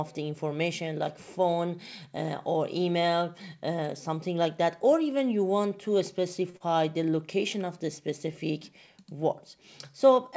of the information like phone uh, or email uh, something like that or even you want to specify the location of the specific specific words. So